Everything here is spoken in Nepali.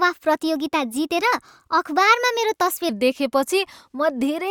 प्रतियोगिता जितेर अखबारमा मेरो तस्विर देखेपछि म धेरै